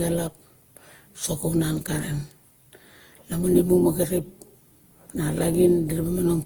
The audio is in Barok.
xalap? Wisok kawa unam karen. Lamun muxirip, nalaxin diraba manong